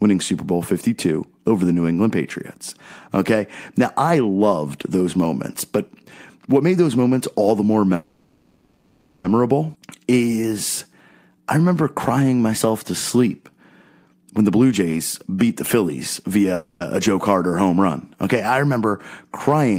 winning Super Bowl 52 over the New England Patriots. Okay. Now, I loved those moments, but what made those moments all the more memorable is I remember crying myself to sleep when the Blue Jays beat the Phillies via a Joe Carter home run. Okay, I remember crying